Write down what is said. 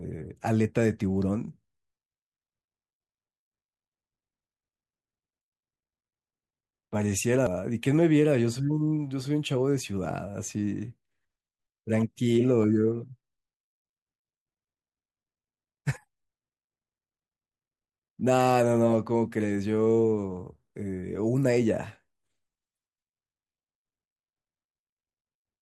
eh, aleta de tiburón. Pareciera, ¿verdad? ¿Y quién me viera? Yo soy un, yo soy un chavo de ciudad, así, tranquilo, yo. No, no, no, ¿cómo crees? Yo, eh, una ella.